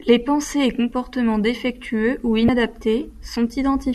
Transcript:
Les pensées et comportements défectueux ou inadaptés sont identifiés